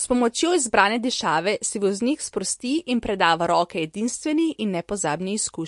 S pomočjo izbrane dišave se voznik sprosti in preda v roke edinstveni in nepozabni